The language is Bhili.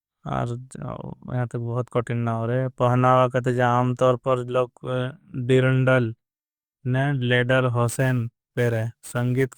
कहते हैं अम्तवर्पर्ज, डिरंडल, लेडर, होसेन पहरे। संगीत